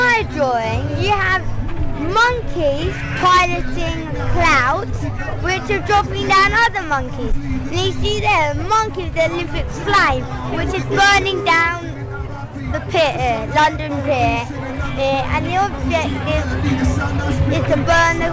drawing, you have monkeys piloting clouds, which are dropping down other monkeys. And you see there, monkey with the Olympic flag, which is burning down the pit, uh, London pier. Uh, and the objective is to burn the